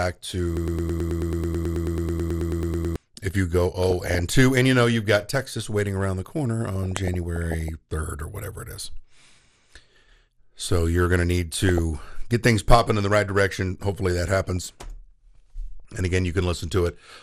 back to if you go oh and 2. And you know, you've got Texas waiting around the corner on January 3rd or whatever it is. So you're going to need to get things popping in the right direction. Hopefully that happens. And again, you can listen to it.